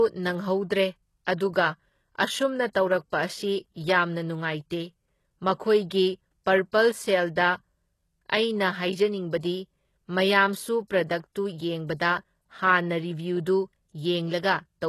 ꯅꯪꯍꯧꯗ꯭ꯔꯦ, ꯑꯗꯨꯒ ꯑꯁꯨꯝꯅ ꯇꯧꯔꯛꯄ ꯑꯁꯤ ꯌꯥꯝꯅ ꯅꯨꯉꯥꯏꯇꯦ, ꯃꯈꯣꯏꯒꯤ ꯄꯔꯄꯜ ꯁꯦꯜꯗ ꯑꯩꯅ ꯍꯥꯏꯖꯅꯤꯡꯕꯗꯤ ꯃꯌꯥꯝꯁꯨ ꯄ꯭ꯔꯗꯛꯇꯨ ꯌꯦꯡꯕꯗ ꯍꯥꯟꯅ ꯔꯤꯕ꯭ꯌꯨꯗꯨ ꯌꯦꯡꯂꯒ